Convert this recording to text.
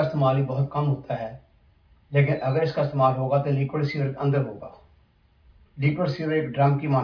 इस्तेमाल ही बहुत कम होता है लेकिन अगर इसका इस्तेमाल होगा तो लिक्विड सीवर के अंदर होगा लिक्विड सीवर एक ड्रम की